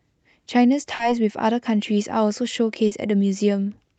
China's ties with other countries are also showcased at the museum